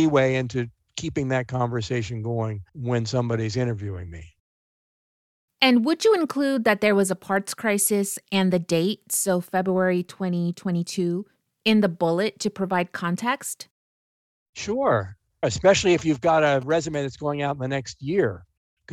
leeway into keeping that conversation going when somebody's interviewing me. And would you include that there was a parts crisis and the date, so February 2022, in the bullet to provide context? Sure, especially if you've got a resume that's going out in the next year,